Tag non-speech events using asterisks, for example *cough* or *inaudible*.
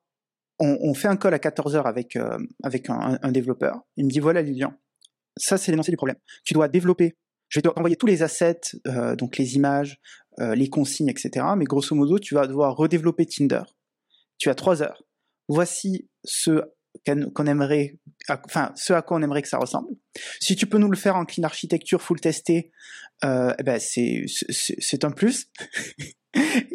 on, fait un call à 14 heures avec, euh, avec un, un, développeur. Il me dit voilà Lilian, ça c'est l'énoncé du problème. Tu dois développer je vais t'envoyer tous les assets, euh, donc les images, euh, les consignes, etc. Mais grosso modo, tu vas devoir redévelopper Tinder. Tu as trois heures. Voici ce qu'on aimerait, enfin, ce à quoi on aimerait que ça ressemble. Si tu peux nous le faire en clean architecture full testé, euh, eh ben c'est, c'est un plus. *laughs*